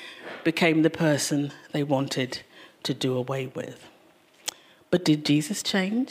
became the person they wanted to do away with. But did Jesus change?